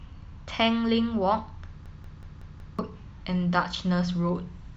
Tanglin Walk Road and Duchess Road